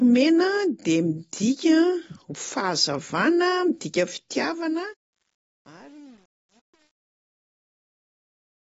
mena de midika fahazavana, midika fitiavana ary midika firehetana.